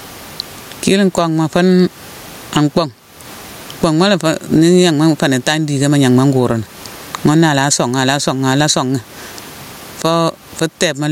Kkilinkoghma fun-n an bhungh. Bhungh mala-fu-ni gnan ma nféni tangne digama gnan ma nguruni. Ghuna ala soonghe-ala soonghe-ala soonghe fo fu tééma